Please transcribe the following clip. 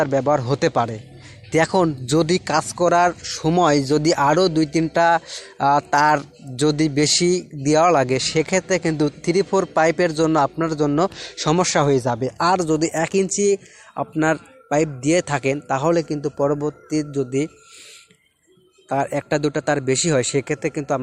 তার ব্যবহার হতে পারে এখন যদি কাজ করার সময় যদি আরও দুই তিনটা তার যদি বেশি দেওয়া লাগে সেক্ষেত্রে কিন্তু থ্রি ফোর পাইপের জন্য আপনার জন্য সমস্যা হয়ে যাবে আর যদি এক ইঞ্চি আপনার পাইপ দিয়ে থাকেন তাহলে কিন্তু পরবর্তী যদি তার একটা দুটো তার বেশি হয় সেক্ষেত্রে কিন্তু